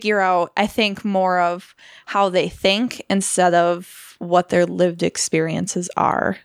out, I think, more of how they think instead of what their lived experiences are